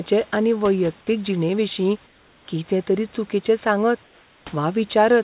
आनी वैयक्तीक जिणेविशीं कितें तरी चुकीचें सांगत वा विचारत